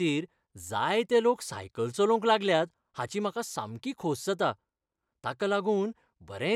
जायते लोक सायकल चलोवंक लागल्यात हाची म्हाका सामकी खोस जाता. ताका लागून बरें